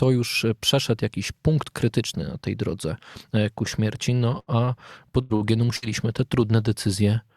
już przeszedł jakiś punkt krytyczny na tej drodze e, ku śmierci, no a po drugie, no musieliśmy te trudne decyzje